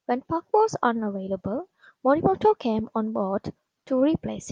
When Puck was unavailable, Morimoto came on board to replace